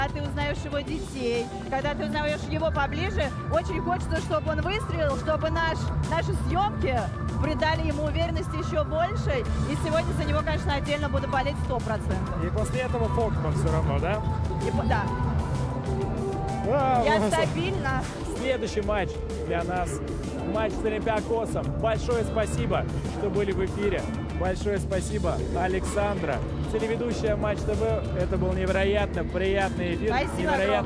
ты узнаешь его детей, когда ты узнаешь его поближе, очень хочется, чтобы он выстрелил, чтобы наш, наши съемки придали ему уверенности еще больше. И сегодня за него, конечно, отдельно буду болеть 100%. И после этого Фокман все равно, да? И, да. Браво. Я стабильно. Следующий матч для нас. Матч с Олимпиакосом. Большое спасибо, что были в эфире. Большое спасибо, Александра. Телеведущая Матч ТВ. Это был невероятно приятный эфир. Спасибо невероятно